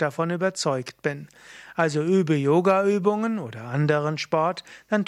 davon überzeugt bin. Also übe Yoga-Übungen oder anderen Sport, dann